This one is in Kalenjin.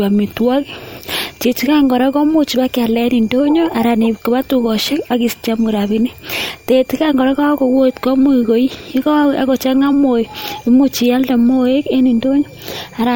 amitwogik. Chechu ngai kora komuch keba kealda en ndonyo alan iib koba tukoshek akicheng'u rabinik. Teti ngan kora kakuwoit komuy koi, ye kakui akuchang'a moe ko much ialde moek eng ndonyo aran